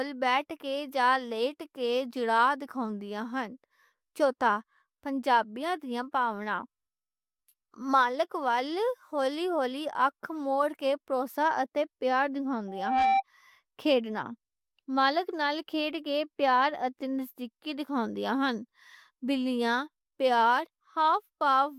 بیٹھ کے جا لیٹ کے جُڑا دکھاؤندی ہے۔ چوتھا، اشارے کے۔ مالک ول ہولی ہولی اکھ مُوند کے بھروسہ اتے پیار دکھاؤندی ہے۔ کھیڈنا، مالک نال کھیڈ کے پیار اتے نزدیکی دکھاؤندی ہے۔ بلیاں پیار، ہاف